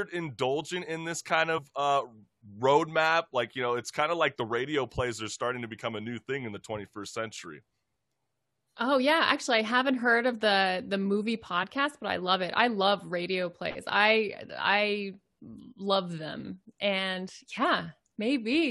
indulging in this kind of uh, roadmap. Like, you know, it's kind of like the radio plays are starting to become a new thing in the 21st century. Oh yeah, actually I haven't heard of the the movie podcast, but I love it. I love radio plays. I I love them. And yeah, Maybe